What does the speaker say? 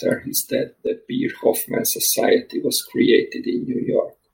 after his death the Beer-Hofmann Society was created in New York.